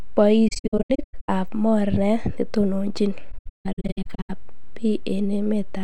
Boishonikab mornet netononchin ng'alekab bii en emetab